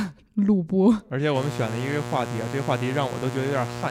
录播。而且我们选了一个话题啊，这个话题让我都觉得有点汗